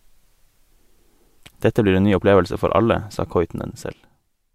Dette blir en ny opplevelse for alle, sa Kuitunen selv.